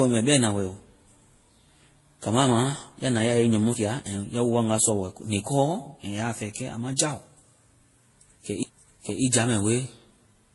mɛ bɛna wɛ. kaamba ma ya na ya ii nyɔmɔ kɛkia. and ya wo waŋga sɔ niikɔ. hiŋi ya fɛ kɛ, a ma jao. Kɛ ii ja mɛ we.